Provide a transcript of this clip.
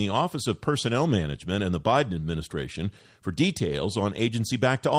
the Office of Personnel Management and the Biden administration for details on agency back to